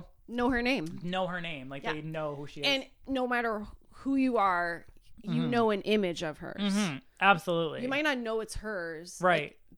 know her name. Know her name. Like Yeah. they know who she is. And no matter who you are, you mm-hmm. know an image of hers. Mhm. Absolutely. You might not know it's hers, like, Right.